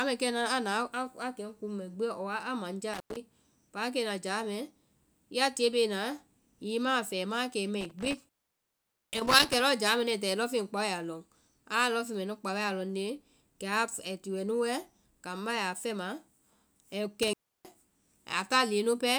mɛ kɛ a nu a kɛ ŋ kuŋ mɛɔ gbi, ɔɔ a ma ŋ jáa Páakena jáa mɛ ya tie bee na hiŋi i ma a fɛɛ ai ma wa kɛ i mai lɔɔ jáa mɛnuɔ ai táa ai lɔŋfeŋ kpao ai ya lɔŋ, aa lɔŋ mɛ nu kpaoe aa lɔŋnde, kɛ a fu- ai ti wa nu wɛ kambá ya a fɛmaa, ai a ta leŋɛ nu pɛɛ